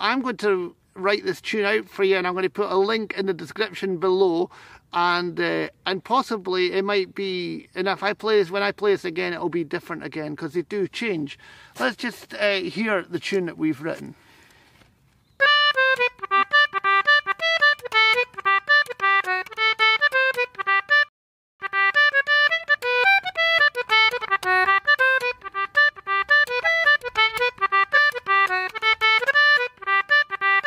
I'm going to write this tune out for you and I'm going to put a link in the description below and uh, and possibly it might be and if I play this when I play this again it'll be different again because they do change. Let's just uh, hear the tune that we've written.